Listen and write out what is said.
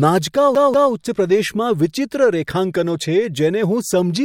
Nazca ઉચ્ચપ્રદેશમાં વિચિત્ર રેખાંકનો છે, જેને હું સમજી